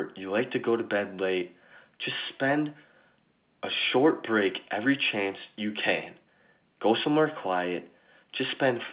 you like to go to bed late, just spend a short break every chance you can. Go somewhere quiet, just spend